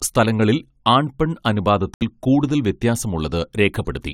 സ്ഥലങ്ങളിൽ ആൺ പെൺ അനുപാതത്തിൽ കൂടുതൽ വ്യത്യാസമുള്ളത് രേഖപ്പെടുത്തി